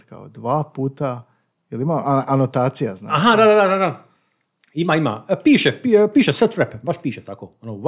Kao dva puta, jel ima anotacija, znači? Aha, da, da, da, Ima, ima. E, piše, e, piše set rep, baš piše tako. Ono,